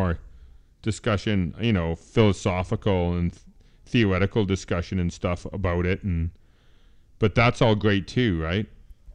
more discussion you know philosophical and theoretical discussion and stuff about it and but that's all great too right